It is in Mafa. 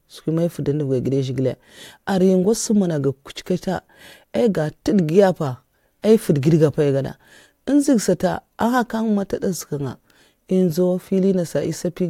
skwi man eh fwuda ndav ga a gèd zhigilè arai ngoz sa mana gag' kuchkata aiga nted giya mpa, ai nfèd gid ga mpa ai gada èn nziga sata un nhakai mun ntè dazkan nga sata èh nzau fili nasa eh sa pyi